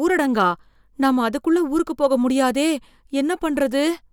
ஊரடங்கா, நாம அதுக்குள்ள ஊருக்குப் போக முடியாதே, என்ன பண்றது?